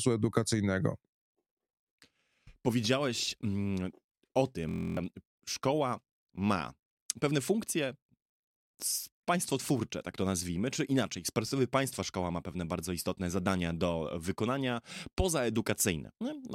edukacyjnego edukacyjnego. Powiedziałeś mm, o tym, szkoła ma pewne funkcje państwo twórcze, tak to nazwijmy, czy inaczej, z perspektywy państwa szkoła ma pewne bardzo istotne zadania do wykonania pozaedukacyjne, no,